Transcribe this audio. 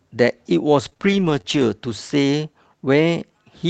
that it was premature to say where he